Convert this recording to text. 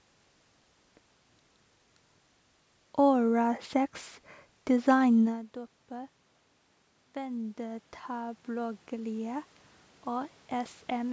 Oralsex, designerdop, vendettabloggere og